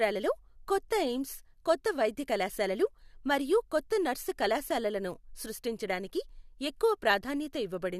కొత్తఎయిమ్స్, కొత్త వైద్య కళాశాలలు మరియు కొత్త నర్సు కళాశాలలను సృష్టించడానికి ఎక్కువ ప్రాధాన్యత ఇవ్వబడింది.